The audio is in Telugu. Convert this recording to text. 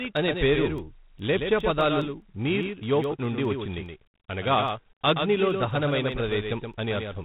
మిరిక్ అనే పేరు లెప్చా పదాలు మీర్ యోక్ నుండి వచ్చింది, అనగా అగ్నిలో దహనమైన ప్రదేశం అని అర్ధం.